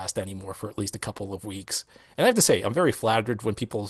anymore for at least a couple of weeks. And I have to say, I'm very flattered when people